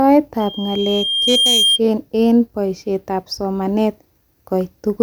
ngalek keboishee eng boishetab somanet koitokul